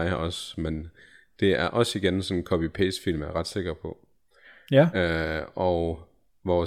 også, men det er også igen sådan en copy-paste-film, jeg er ret sikker på. Ja. Øh, og vores